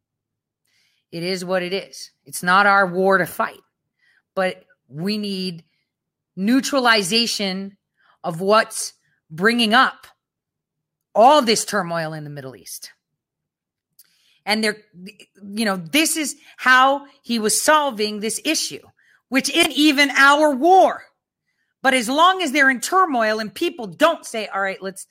It is what it is. It's not our war to fight, but we need neutralization of what's bringing up all this turmoil in the Middle East. And there, you know, this is how he was solving this issue, which in even our war. But as long as they're in turmoil and people don't say, all right, let's